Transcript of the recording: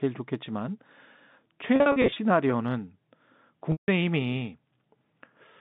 제일 좋겠지만 최악의 시나리오는 국민의힘이